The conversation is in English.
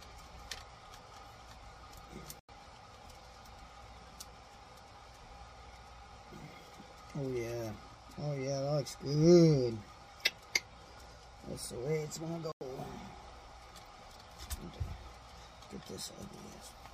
Oh yeah. Oh yeah, that looks good. That's the way it's gonna Get this ugly ass